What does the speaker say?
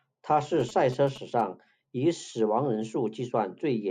它是赛车史上以死亡人数计算最严